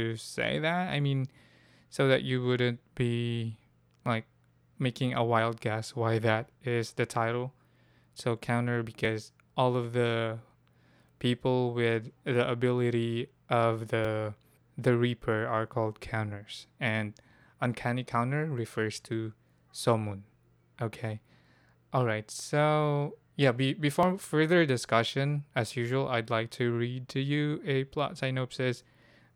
say that? I mean, so that you wouldn't be like making a wild guess why that is the title. So counter because all of the people with the ability of the the Reaper are called counters, and uncanny counter refers to someone. Okay, all right. So yeah, be, before further discussion, as usual, I'd like to read to you a plot synopsis